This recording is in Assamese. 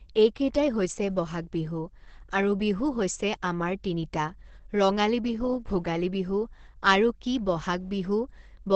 এইকেইটাই হৈছে বহাগ বিহু আৰু বিহু হৈছে আমৰ তিনিটা ৰঙালী বিহু ভোগালী বিহু আৰু কি বহাগ বিহু